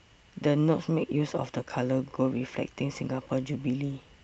the notes make use of the colour gold reflecting Singapore Jubilee